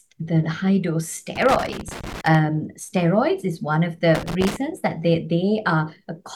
the high dose steroids um, steroids is one of the reasons that they, they are